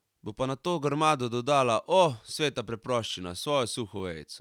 Bo pa na to grmado dodala, o, sveta preproščina, svojo suho vejico.